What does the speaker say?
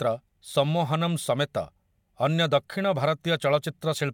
'ସମ୍ମୋହନମ୍' ସମେତ ଅନ୍ୟ ଦକ୍ଷିଣ ଭାରତୀୟ ଚଳଚ୍ଚିତ୍ର